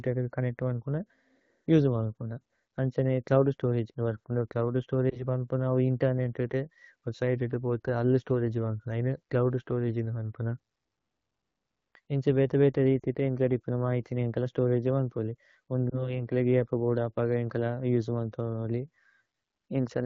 Connect മാന്പുനനു യുജു മാന്പുനനു അന്ഛാനേ। ച്ലോഉദ് സ്തോരഗേ ന വര്പുനു ഛ്ലോഉദ് സ്തോരഗേ। മാന്പുനനു അവു ഇന്തേര്നേതേതേ വേബ്സിതേ ഇതു ബൂഥു। അല്ലു സ്തോരഗേ മാന്പുനനു ഐന ച്ലോഉദ് സ്തോരഗേ। ന വന്പുനനു അന്ഛ ബേത ബേത ഇതിതേ ഏന്കല। തിപുന മായിഥിന ഏന്കല സ്തോരഗേ മാന്പുനനു। ഉന്ദുനു ഏന്കല ഗേഅര്ബോഅര്ദ് അപഗ ഏന്കല യുജു। മാന്പുനനു അല്ലു അന്ഛാനേ